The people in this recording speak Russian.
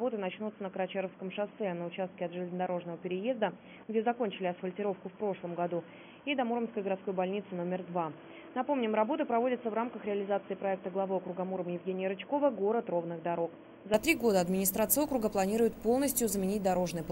работы начнутся на Крачаровском шоссе, на участке от железнодорожного переезда, где закончили асфальтировку в прошлом году, и до Муромской городской больницы номер два. Напомним, работы проводятся в рамках реализации проекта главы округа Муром Евгения Рычкова «Город ровных дорог». За три года администрация округа планирует полностью заменить дорожное